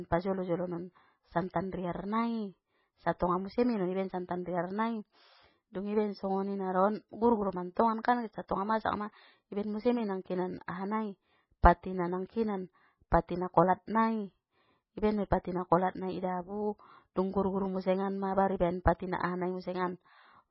pajolo jolo non santan riar nai, satonga muse mei non ibaen santan riar nai, dung ibaen songoni naron, gur gur mantongan kan get satonga masak ma, ibaen muse mei nangkinan aha nai, pati na nangkinan pati na kolat nai, i baen mei pati na kolat nai idabu, dung gur gur musenganma baru ibaen pati na aha nai musengan,